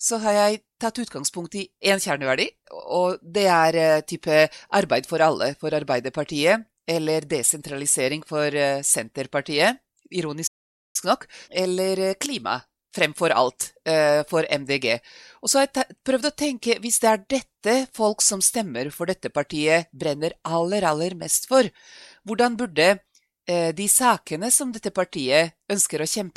så har jeg tatt utgangspunkt i én kjerneverdi, og det er eh, type arbeid for alle for Arbeiderpartiet, eller desentralisering for eh, Senterpartiet, ironisk nok, eller eh, klima fremfor alt for MDG. Og så har jeg prøvd å tenke, hvis det er dette folk som stemmer for dette partiet, brenner aller, aller mest for, hvordan burde Eh, de sakene som dette partiet ønsker å kjempe